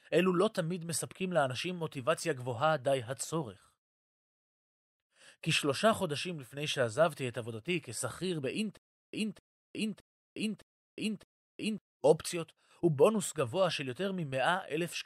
אלו לא תמיד מספקים לאנשים מוטיבציה גבוהה די הצורך. כשלושה חודשים לפני שעזבתי את עבודתי כשכיר באינטל, אופציות ובונוס גבוה של יותר מ-100 אלף